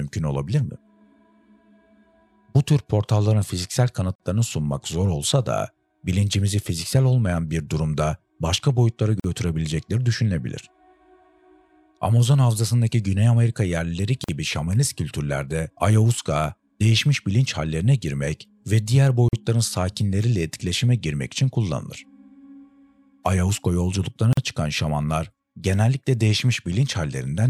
mümkün olabilir mi? Bu tür portalların fiziksel kanıtlarını sunmak zor olsa da bilincimizi fiziksel olmayan bir durumda başka boyutlara götürebilecekleri düşünülebilir. Amazon havzasındaki Güney Amerika yerlileri gibi şamanist kültürlerde ayahuasca, değişmiş bilinç hallerine girmek ve diğer boyutların sakinleriyle etkileşime girmek için kullanılır. Ayahuasca yolculuklarına çıkan şamanlar genellikle değişmiş bilinç hallerinden